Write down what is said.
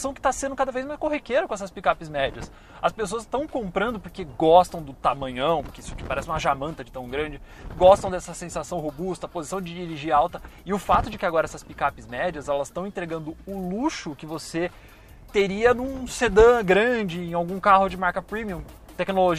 que está sendo cada vez mais corriqueira com essas picapes médias. As pessoas estão comprando porque gostam do tamanhão, porque isso aqui parece uma jamanta de tão grande, gostam dessa sensação robusta, posição de dirigir alta e o fato de que agora essas picapes médias elas estão entregando o luxo que você teria num sedã grande, em algum carro de marca premium. Tecnologia,